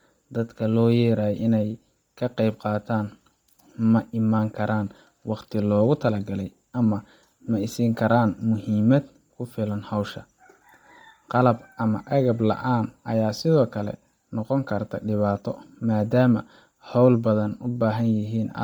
dadka loo yeeray inay ka qaybqaataan ma imaan karaan waqtiga loogu talagalay ama ma siin karaan muhiimad ku filan hawsha. Qalab ama agab la’aan ayaa sidoo kale noqon karta dhibaato, maadaama hawlo badan u baahan yihiin